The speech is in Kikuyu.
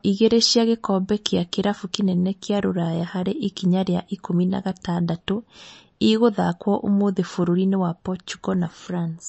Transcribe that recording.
igĩrĩ cia gĩkombe gĩa kĩrabu kĩnene kĩa Rũraya harĩ ikinya rĩa ikũmi na gatandatũ igũthakwo ũmũthĩ bũrũri-inĩ wa Portugal na France